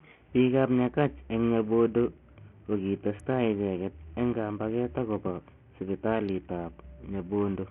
Bik ab Nyakach eng Nyabodo kokitestai icheket eng kambaget akobo sipitalit ab Nyabondo.